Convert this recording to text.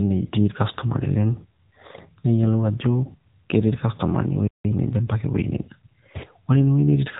natii irkastomani lenye neyiolou ajo ketii irkastomani ewueji neje mpaka ewueji neje ore enewueji netii